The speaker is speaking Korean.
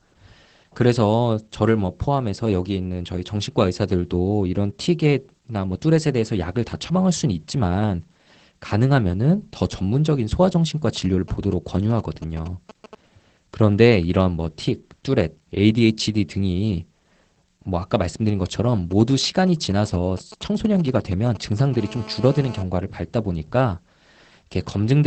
그래서 저를 뭐 포함해서 여기 있는 저희 정신과 의사들도 이런 틱이나뭐 뚜렛에 대해서 약을 다 처방할 수는 있지만 가능하면은 더 전문적인 소아정신과 진료를 보도록 권유하거든요. 그런데 이런 뭐 틱, 뚜렛, ADHD 등이 뭐 아까 말씀드린 것처럼 모두 시간이 지나서 청소년기가 되면 증상들이 좀 줄어드는 경과를 밟다 보니까 이렇게 검증되지